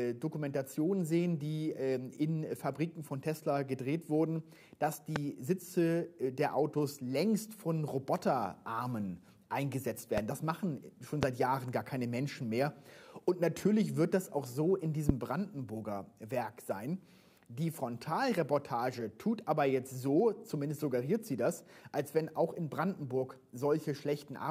Dokumentationen sehen, die äh, in Fabriken von Tesla gedreht wurden, dass die Sitze äh, der Autos längst von Roboterarmen eingesetzt werden. Das machen schon seit Jahren gar keine Menschen mehr. Und natürlich wird das auch so in diesem Brandenburger Werk sein. Die Frontalreportage tut aber jetzt so, zumindest suggeriert sie das, als wenn auch in Brandenburg solche schlechten